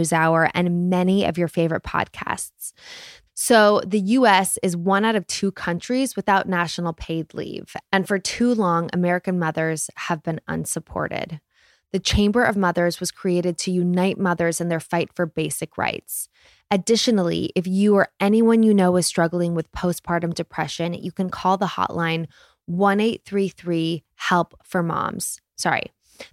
NewsHour, and many of your favorite podcasts. So, the US is one out of two countries without national paid leave. And for too long, American mothers have been unsupported. The Chamber of Mothers was created to unite mothers in their fight for basic rights. Additionally, if you or anyone you know is struggling with postpartum depression, you can call the hotline 1 833 HELP for Moms. Sorry,